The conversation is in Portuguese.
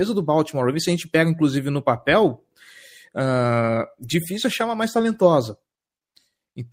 do Baltimore Ravens, se a gente pega inclusive no papel, uh, difícil achar uma mais talentosa.